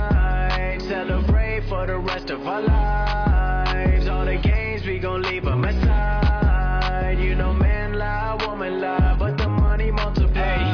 Vai lá